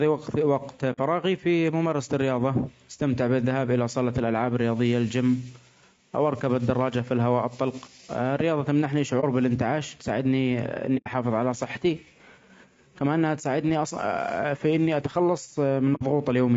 وقت -وقت فراغي في ممارسة الرياضة أستمتع بالذهاب إلي صالة الألعاب الرياضية الجيم. أو أركب الدراجة في الهواء الطلج. الرياضة تمنحني شعور بالإنتعاش تساعدني إني أحافظ علي صحتي. كمان أنها تساعدني في إني أتخلص من الظغوط اليومية.